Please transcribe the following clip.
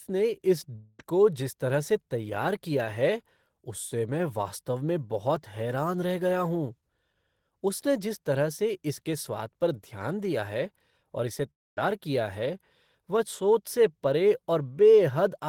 ने इस को जिस तरह से तैयार किया है उससे मैं वास्तव में बहुत हैरान रह गया हूँ, उसने जिस तरह से इसके स्वाद पर ध्यान दिया है और इसे तैयार किया है वह सोच से परे और बेहद